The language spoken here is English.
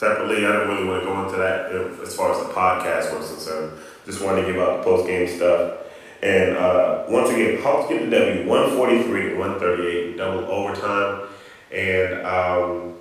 separately. I didn't really want to go into that uh, as far as the podcast was concerned. Just wanted to give out the post game stuff. And uh, once again, Hawks get the W 143 to 138 in double overtime. And, um,